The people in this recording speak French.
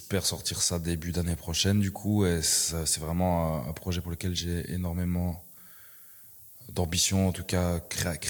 sortir ça début d'année prochaine, du coup. Et c'est vraiment un projet pour lequel j'ai énormément d'ambition, en tout cas créative,